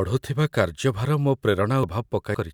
ବଢ଼ୁଥିବା କାର୍ଯ୍ୟଭାର ମୋ ପ୍ରେରଣା ପ୍ରଭାବ ପକାଇବାକୁ କରିଛି।